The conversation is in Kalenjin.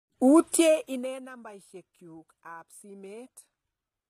Utye inee nambeshek chuk ab simet